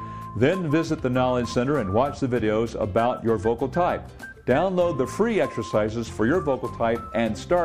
Then visit the Knowledge Center and watch the videos about your vocal type. Download the free exercises for your vocal type and start